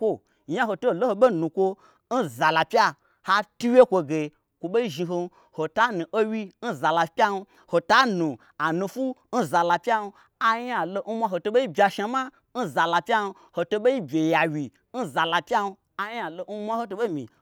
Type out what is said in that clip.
nyaho tolo n ho ɓei nukwo n zala pya hatu wyem nkwo ge kwo ɓei zhni hom; hota nu owyi nzalapyam. hota nu anufwu n zala pyam. anyalo nmwa hoto ɓei byi a shnama n zala pyam. hoto ɓei bye yawyi n zala pyam anya lo n mwa n hoto ɓei myi